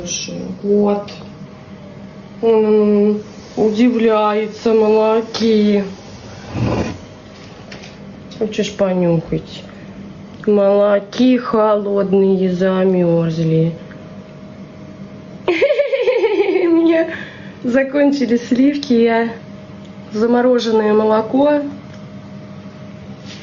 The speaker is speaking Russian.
замерзшую. Вот. М -м -м, удивляется молоки. Хочешь понюхать? Молоки холодные замерзли. У меня закончились сливки, я замороженное молоко